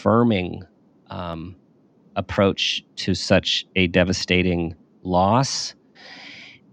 affirming um, approach to such a devastating loss